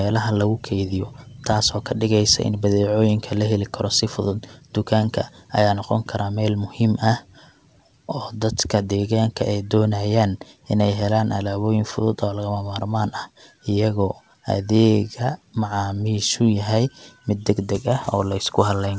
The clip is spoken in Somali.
meelaha lagu kaydiyo, taasoo ka dhigaysa in badeecooyinka la heli karo si fudud. Dukaanka ayaa noqon kara meel muhiim ah oo dadka deegaanka ee doonayaan inay helaan alaabooyin fudud oo lagama maarmaan ah, iyagoo adeegga macaamiishu yahay mid degdeg ah oo la isku halayn